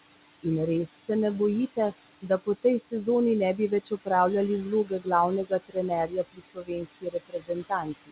In res se ne bojite, da po tej sezoni ne bi več opravljali vloge glavnega trenerja pri slovenski reprezentanci?